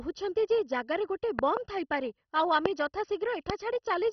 କହୁଛନ୍ତି ଯେ ଏ ଜାଗାରେ ଗୋଟେ ବମ୍ ଥାଇପାରେ, ଆଉ ଆମେ ଯଥାଶୀଘ୍ର ଏଠା ଛାଡ଼ି